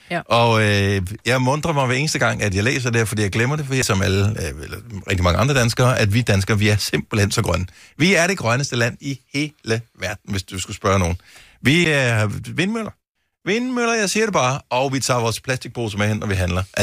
Ja. Og øh, jeg mundrer mig hver eneste gang, at jeg læser det her, fordi jeg glemmer det, for jeg ligesom alle, øh, eller rigtig mange andre danskere, at vi danskere, vi er simpelthen så grønne. Vi er det grønneste land i hele verden, hvis du skulle spørge nogen. Vi er øh, vindmøller. Vindmøller, jeg siger det bare. Og vi tager vores plastikpose med hen, når vi handler.